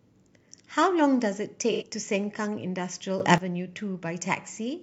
how long does it take to Sengkang Industrial Avenue Two by taxi